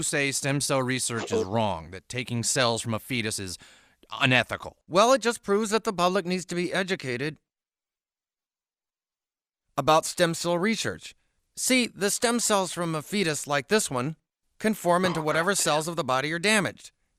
say stem cell research is wrong, that taking cells from a fetus is unethical. Well, it just proves that the public needs to be educated about stem cell research. See, the stem cells from a fetus like this one can form into whatever cells of the body are damaged.